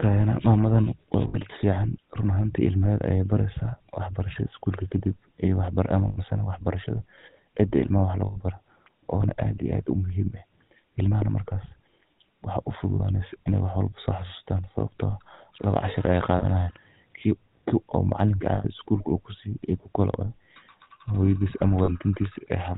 ilmaha waxa u fududaneysa inuu wax barto laba cashir midka macalinka iyo midka walidka.